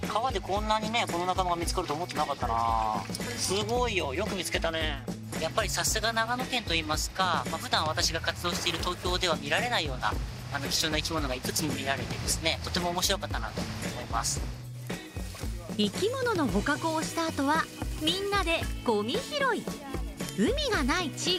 川でこんなにねこの仲間が見つかると思ってなかったなすごいよよく見つけたねやっぱりさすが長野県といいますか、まあ、普段私が活動している東京では見られないようなあの貴重な生き物がいくつも見られてですねとても面白かったなと思います生き物の捕獲をした後はみんなでゴミ拾い海がない地